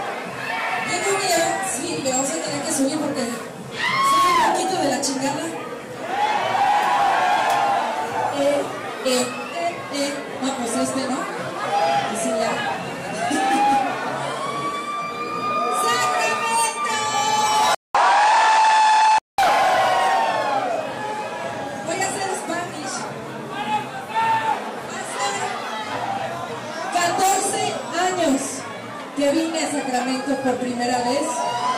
que vamos a tener que subir porque soy un poquito de la chingada. Eh, eh, eh, eh. No, pues este, ¿no? Así pues ya. ¡Sacramento! Voy a hacer Spanish. Hace 14 años que vine a Sacramento por primera vez.